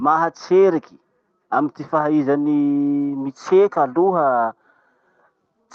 mahatseriky amy ty fahaizany mitreka aloha,